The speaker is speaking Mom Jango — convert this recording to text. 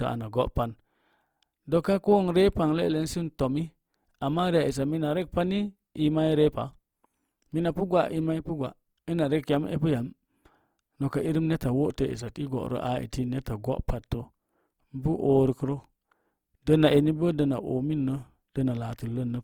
ana go'pan doka ko ireepai le'len sə i tomi amma re eslak mina rekpa, ni ii ma i reepa mina pu gwa'ii maa ipu gwa ina rek yam epu yam noka irin neta wo'tə esati gorə aa eti netta go'pattə ipu oorukrə dona enibo dəna oominə dəna latərllən